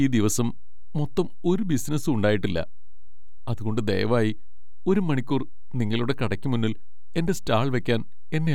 ഈ ദിവസം മൊത്തം ഒരു ബിസിനസ്സും ഉണ്ടായിട്ടില്ല , അതുകൊണ്ട് ദയവായി ഒരു മണിക്കൂർ നിങ്ങളുടെ കടയ്ക്ക് മുന്നിൽ എന്റെ സ്റ്റാൾ വക്കാൻ എന്നെ